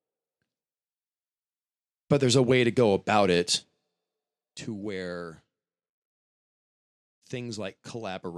But there's a way to go about it to where things like